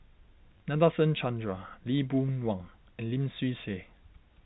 Nadasen Chandra Lee Boon Wang and Lim Swee Say